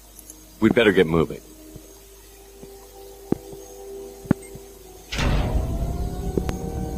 We'd better get moving.